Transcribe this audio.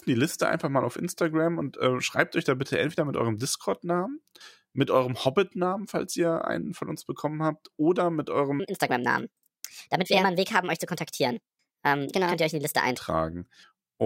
die Liste einfach mal auf Instagram und äh, schreibt euch da bitte entweder mit eurem Discord-Namen, mit eurem Hobbit-Namen, falls ihr einen von uns bekommen habt, oder mit eurem Instagram-Namen. Damit wir ja. immer einen Weg haben, euch zu kontaktieren. Ähm, genau. Könnt ihr euch in die Liste eintragen.